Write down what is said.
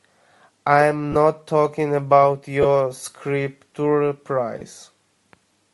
I'm not talking about your Scripture prize.